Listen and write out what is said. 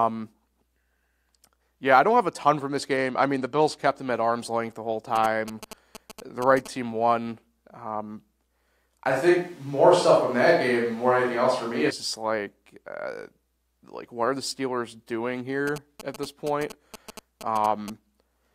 Um, yeah, I don't have a ton from this game. I mean, the Bills kept them at arm's length the whole time. The right team won. Um, I think more stuff from that game, more than anything else for me, is just like, uh, like what are the Steelers doing here at this point? Um,